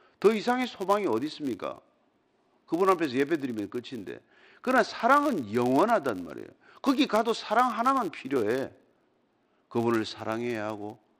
더 이상의 소망이 어디 있습니까? 그분 앞에서 예배드리면 끝인데. 그러나 사랑은 영원하단 말이에요. 거기 가도 사랑 하나만 필요해. 그분을 사랑해야 하고